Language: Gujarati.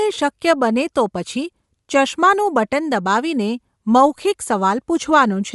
એ શક્ય બને તો પછી, ચશ્માનું બટન દબાવીને, મૌખિક સવાલ પૂછવાનો